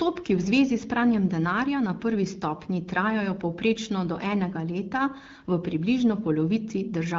Postopki v zvezi s pranjem denarja na prvi stopnji trajajo povprečno do enega leta v približno polovici držav